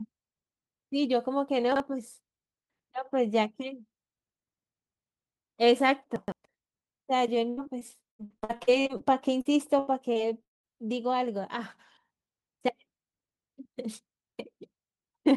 sí, yo como que no, pues, no, pues ya que, exacto. sea, yo no, pues, ¿para qué, para qué insisto? ¿Para qué digo algo? Ah,